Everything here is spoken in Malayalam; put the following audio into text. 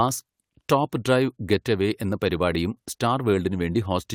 Das, top drive get away എന്ന പരിപാടിയും സ്റ്റാർ വേൾഡിനു വേണ്ടി ഹോസ്റ്റ്